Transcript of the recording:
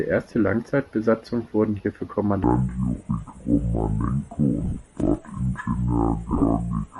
erste Langzeitbesatzung wurden hierfür Kommandant Juri Romanenko und Bordingenieur Georgi